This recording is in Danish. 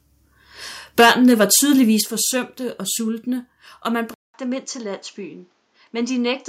Børnene var tydeligvis forsømte og sultne, og man bragte dem ind til landsbyen. Men de nægtede